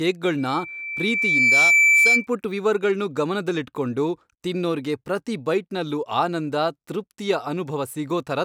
ಕೇಕ್ಗಳ್ನ ಪ್ರೀತಿಯಿಂದ, ಸಣ್ಪುಟ್ಟ್ ವಿವರಗಳ್ನೂ ಗಮನ್ದಲ್ಲಿಟ್ಕೊಂಡು ತಿನ್ನೋರ್ಗೆ ಪ್ರತೀ ಬೈಟ್ನಲ್ಲೂ ಆನಂದ, ತೃಪ್ತಿಯ ಅನುಭವ ಸಿಗೋ ಥರ